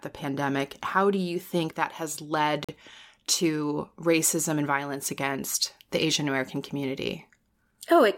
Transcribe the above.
the pandemic. How do you think that has led to racism and violence against the Asian American community? Oh, it